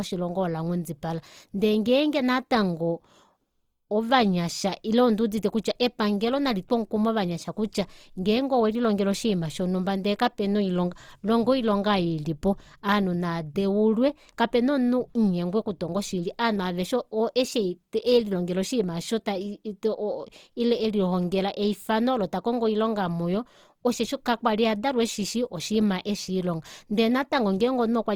loshilongo olanghundipala ndee ngenge natango ovanyasha ile onduudite kutya epangelo nalitwe omukumo ovanyasha kutya ngeenge owelilongela oshinima shonumba ndee kapena oilonga longa oilonga ei ilipo ovanhu nava deulwe kapena omunhu omunyengwi okutonga oshili ovanhu aveshe eshi elilongela oshinima aasho ta i- i- to ile elilongela efano olo takongo oilonga muyo osheshi kakwali adalwa eshishi oshiima eshiilonga ndee natango ngenge omunhu okwadja